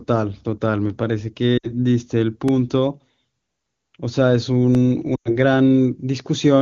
Total, total, me parece que diste el punto. O sea, es un, una gran discusión